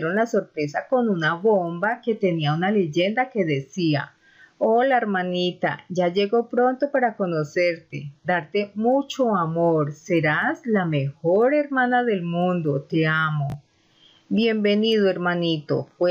dieron la sorpresa con una bomba que tenía una leyenda que decía Hola hermanita, ya llego pronto para conocerte, darte mucho amor, serás la mejor hermana del mundo, te amo. Bienvenido hermanito, fue